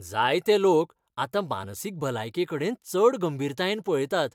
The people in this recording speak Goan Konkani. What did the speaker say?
जायते लोक आतां मानसीक भलायकेकडेन चड गंभीरतायेन पळयतात.